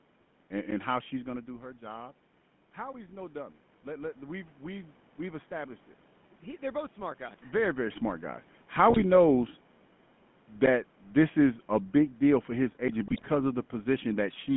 and, and how she's going to do her job. Howie's no dummy. Let, let, we've we've we've established this. He, they're both smart guys. Very very smart guys. Howie knows that this is a big deal for his agent because of the position that she's